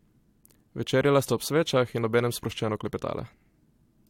Večerjala sta ob svečah in obenem sproščeno klepetala.